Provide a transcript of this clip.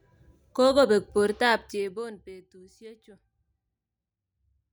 Kokobek bortab chebon betusyechu.